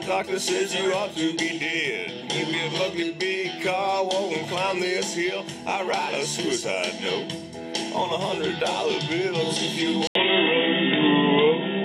doctor says you ought to be dead. Give me a ugly big car, walk and climb this hill. I write a suicide note on a hundred dollar bills. If you wanna run, cool.